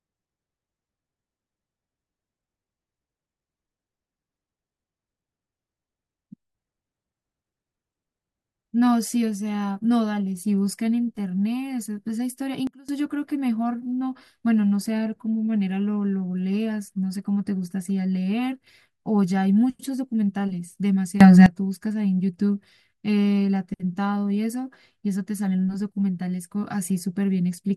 No, sí, o sea, no, dale, si busca en internet esa, esa historia, incluso yo creo que mejor no, bueno, no sé a ver cómo manera lo, lo leas, no sé cómo te gusta así a leer, o ya hay muchos documentales, demasiados, o sea, tú buscas ahí en YouTube eh, el atentado y eso, y eso te salen unos documentales co- así súper bien explicados